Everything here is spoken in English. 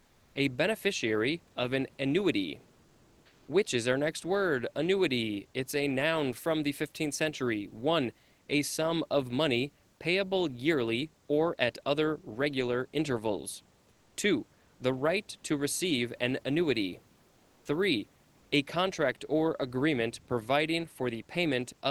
a beneficiary of an annuity. Which is our next word? Annuity. It's a noun from the 15th century. 1. A sum of money payable yearly or at other regular intervals. 2. The right to receive an annuity. 3 a contract or agreement providing for the payment